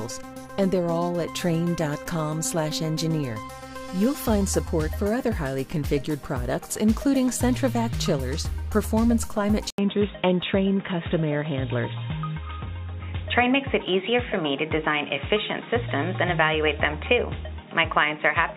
and they're all at trane.com/engineer. You'll find support for other highly configured products, including CenTraVac chillers, performance climate changers, and Trane custom air handlers. Trane makes it easier for me to design efficient systems and evaluate them too. My clients are happy,